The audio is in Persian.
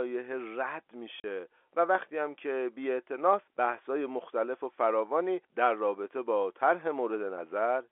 لایحه رد میشه و وقتی هم که بی بحثای مختلف و فراوانی در رابطه با طرح مورد نظر